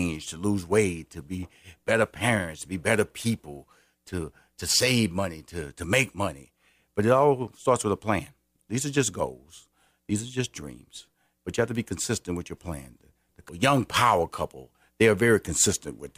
to lose weight, to be better parents, to be better people, to to save money, to to make money. But it all starts with a plan. These are just goals. These are just dreams. But you have to be consistent with your plan. The, the young power couple, they are very consistent with